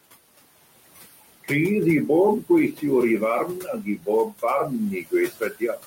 Rhydd i bob gweithiwr ei farn, ac i bob barn ei gweithrediad.